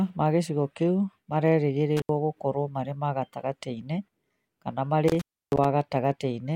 ma gĩcigo kĩu marerĩgĩrĩrũo gũkorũo marĩ ma gatagatĩ-inĩ kana marĩ gatagatĩ-inĩ